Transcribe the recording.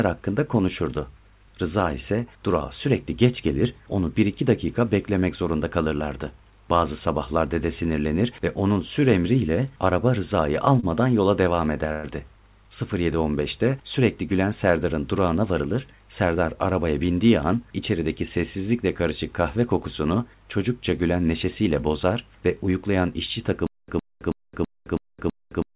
hakkında konuşurdu. Rıza ise durağa sürekli geç gelir, onu 1-2 dakika beklemek zorunda kalırlardı. Bazı sabahlar dede sinirlenir ve onun sür emriyle araba Rıza'yı almadan yola devam ederdi. 07.15'te sürekli gülen Serdar'ın durağına varılır Serdar arabaya bindiği an içerideki sessizlikle karışık kahve kokusunu çocukça gülen neşesiyle bozar ve uyuklayan işçi takımını Serdar'ın